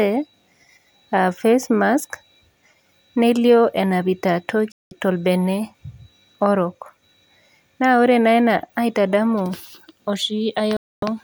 aa face mask. Nelio enapita toki tolbene orok. Naa ore naa ena naitadamu oshi ai olong